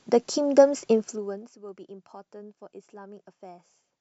the kingdom's influence will be important for Islamic affairs